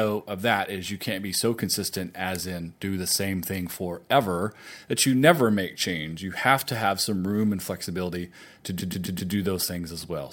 though, of that is you can't be so consistent, as in do the same thing forever, that you never make change. You have to have some room and flexibility to do those things as well.